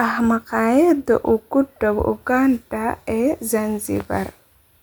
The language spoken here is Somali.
ah makhaayadda ugu dhow Uganda ee Zanzibari